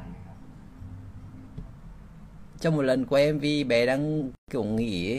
trong một lần quay MV bé đang kiểu nghỉ